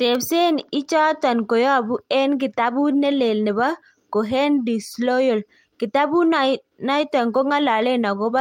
Tepset ichaniton koyapu en kitabut ne lee nepo Cohen-Disloyal. kitabut naito kongalalen akopa